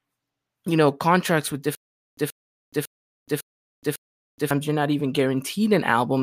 you know contracts with different sometimes you're not even guaranteed an album